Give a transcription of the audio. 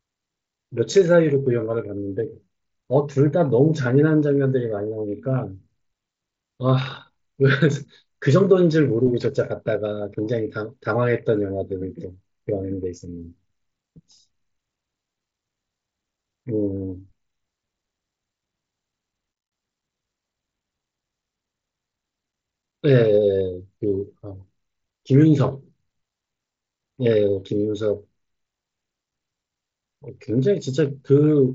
며칠 사이로 그 영화를 봤는데, 어, 둘 다 너무 잔인한 장면들이 많이 나오니까, 아, 그래서 그 정도인 줄 모르고 저자 갔다가 굉장히 당, 당황했던 영화들을 또 그런 데 있었네요. 음, 예, 예, 예. 그, 어, 김윤석, 예, 김윤석. 어, 굉장히 진짜 그